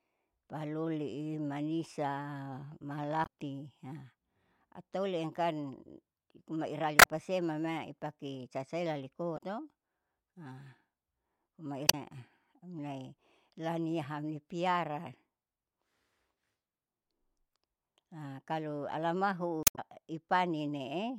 paloli i manisa malahuti ataoli enkan mairali tapasiem amamai ipake sasaelalikoa to mairali ame'e amloi laniahami piara kalo alamahu la ipananinee